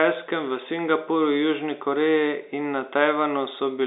Kitajskem, v Singapurju, Južni Koreji in na Tajvanu so